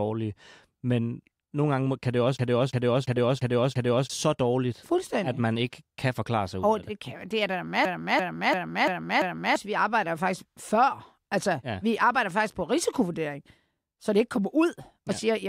dårlige. Men nogle gange kan det også så dårligt, at man ikke kan forklare sig ud oh, af det. Det, kan, det er der masser. os, vi arbejder faktisk før. Altså, ja. vi arbejder faktisk på risikovurdering så det ikke kommer ud og ja. siger,